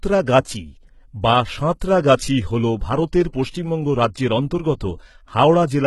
সাঁতরাগাচি, বা সাঁতরাগাছি হল ভারতের পশ্চিমবঙ্গ রাজ্যের অন্তর্গত হাওড়া জেলার